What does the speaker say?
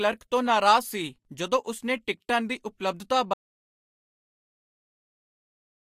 clerk ਤੋਂ ਨਾਰਾਜ਼ ਸੀ ਜਦੋਂ ਉਸ ਨੇ ਟਿਕਟਾਂ ਦੀ ਉਪਲਬਧਤਾ